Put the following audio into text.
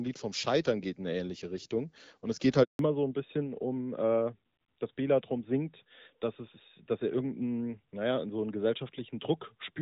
Lied vom Scheitern geht in eine ähnliche Richtung. Und es geht halt immer so ein bisschen um, äh, dass Bela drum singt, dass, es, dass er irgendeinen, naja, in so einen gesellschaftlichen Druck